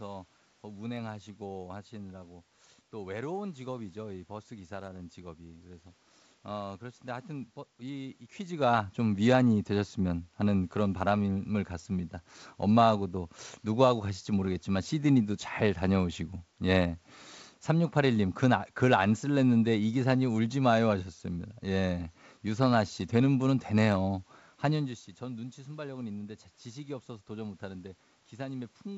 운행하시고 하시느라고 또 외로운 직업이죠. 이 버스 기사라는 직업이. 그래서, 어, 그렇습니다. 하여튼, 이, 이 퀴즈가 좀 위안이 되셨으면 하는 그런 바람을 갖습니다. 엄마하고도 누구하고 가실지 모르겠지만 시드니도 잘 다녀오시고, 예. 3681님, 그 글안 쓸랬는데 이 기사님 울지 마요 하셨습니다. 예. 유선아 씨, 되는 분은 되네요. 한현주 씨, 전 눈치 순발력은 있는데 지식이 없어서 도전 못하는데 기사님의 풍부한